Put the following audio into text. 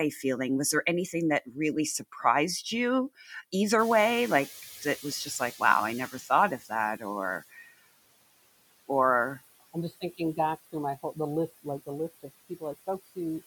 feeling? Was there anything that really surprised you either way? Like that was just like, wow, I never thought of that, or or I'm just thinking back through my whole the list, like the list of people I spoke to